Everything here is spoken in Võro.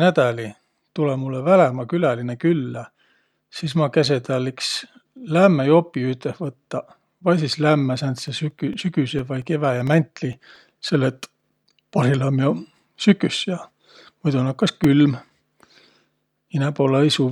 nädäli tulõ mullõ välämaa küläline küllä, sis ma käse täl iks lämmä jopi üteh võttaq vai sis lämmä sääntse keväjä- vai sügüsemäntli, selle et parhilla um jo süküs ja muido nakkas külm. Inämb olõ-õi suvi